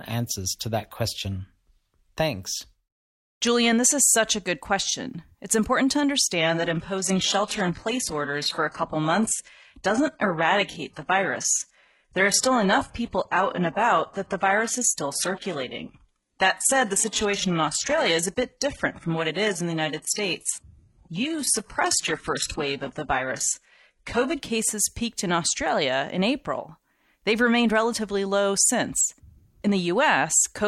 answers to that question. Thanks. Julian, this is such a good question. It's important to understand that imposing shelter in place orders for a couple months doesn't eradicate the virus. There are still enough people out and about that the virus is still circulating. That said, the situation in Australia is a bit different from what it is in the United States. You suppressed your first wave of the virus. COVID cases peaked in Australia in April. They've remained relatively low since. In the US, COVID